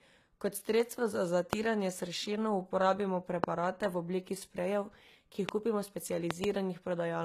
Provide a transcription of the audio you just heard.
Kot sredstvo za zatiranje sršenov uporabimo preparate, v obliki sprejev, ki jih kupimo v specializiranih prodajalnah.